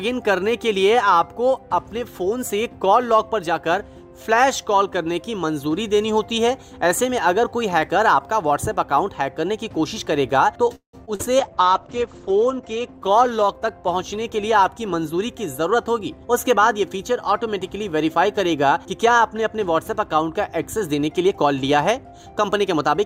करने के लिए आपको अपने फ़ोन से कॉल लॉक पर जाकर फ्लैश कॉल करने की मंजूरी देनी होती है ऐसे में अगर कोई हैकर आपका व्हाट्सएप अकाउंट हैक करने की कोशिश करेगा तो उसे आपके फोन के कॉल लॉक तक पहुंचने के लिए आपकी मंजूरी की जरूरत होगी उसके बाद ये फीचर ऑटोमेटिकली वेरीफाई करेगा कि क्या आपने अपने व्हाट्सएप अकाउंट का एक्सेस देने के लिए कॉल लिया है कंपनी के मुताबिक